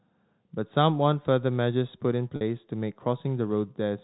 but some want further measures put in place to make crossing the road there